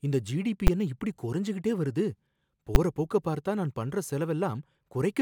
இந்த ஜிடிபி என்ன இப்படி குறைஞ்சுட்டே வருது, போற போக்க பார்த்தா நான் பண்ற செலவெல்லாம் குறைக்க